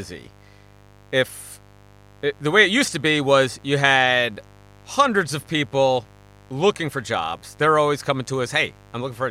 busy. If it, the way it used to be was you had hundreds of people looking for jobs, they're always coming to us, hey, I'm looking for a